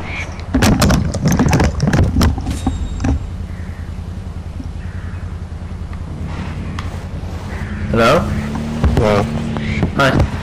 Hello? Hello. Hi.